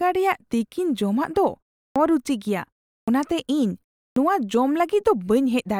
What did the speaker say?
ᱨᱮᱭᱟᱜ ᱛᱤᱠᱤᱱ ᱡᱚᱢᱟᱜ ᱫᱚ ᱚᱼᱨᱩᱪᱤᱜᱮᱭᱟ; ᱚᱱᱟᱛᱮ ᱤᱧ ᱱᱚᱶᱟ ᱡᱚᱢ ᱞᱟᱹᱜᱤᱫ ᱫᱚ ᱵᱟᱹᱧ ᱦᱮᱡ